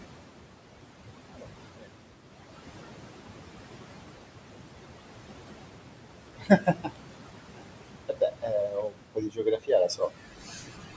Ah, va bene. Eh beh, eh, oh, un po' di geografia la so.